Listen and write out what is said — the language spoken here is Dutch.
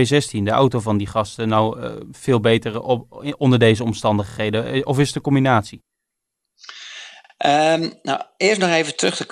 RB16, de auto van die gasten, nou eh, veel beter op, onder deze omstandigheden? Eh, of is het een combinatie? Ehm, nou, eerst nog even terug te